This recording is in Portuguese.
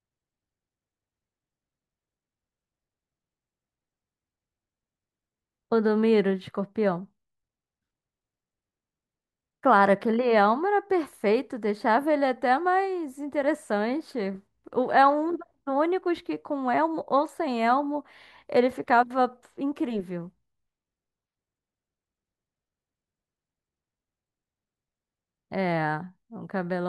O do Miro, de escorpião. Claro, aquele elmo era perfeito, deixava ele até mais interessante. O- É um dos únicos que, com elmo ou sem elmo, ele ficava incrível. É, um cabelão